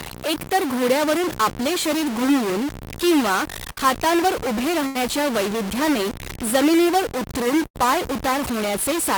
एकतर घोड्यावरून आपले शरीर घुमवून किंवा हातांवर उभे राहण्याच्या वैविध्याने जमिनीवर उतरून पायउतार होण्याचे